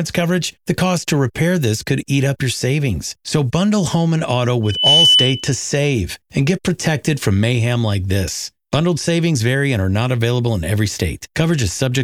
coverage, the cost to repair this could eat up your savings. So bundle home and auto with Allstate to save and get protected from mayhem like this. Bundled savings vary and are not available in every state. Coverage is subject